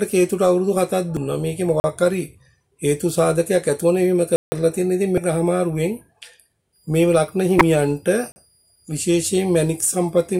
කේතුට අවුරුදු 7ක් දුන්නා. මේකේ මොකක් හරි හේතු සාධකයක් ඇතුව නෙවීම කරලා තියෙන. ඉතින් ග්‍රහමාරුවෙන් මේ ලග්න හිමියන්ට විශේෂයෙන් මණික් සම්පතින්